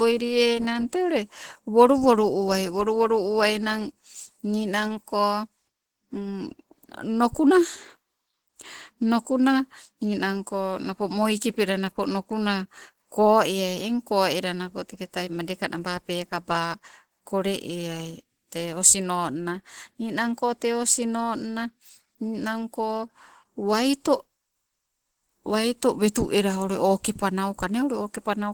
bolienang te le, wolu wolu, wolu uwanang wolu wolu uwainang nukuna, nukuna ninangko napo moo ikipela napo nukuna ko eai eng, napo madeka naba pekaba kole eai te osinonna, ninangko te osinonna, ninangko waito, waito wetu ela ule o kepa nauka ne ule o kepa nauka